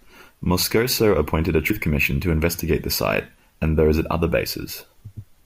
Moscoso appointed a truth commission to investigate the site and those at other bases.